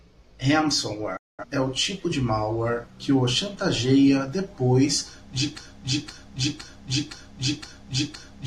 Ransomware é o tipo de malware que o chantageia depois de